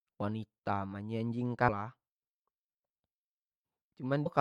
warno itam anjing-anjing lah, cuma